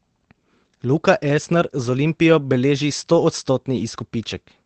Luka Elsner z Olimpijo beleži stoodstotni izkupiček.